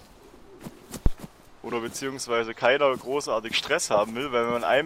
Oder beziehungsweise keiner großartig Stress haben will, weil wenn man einmal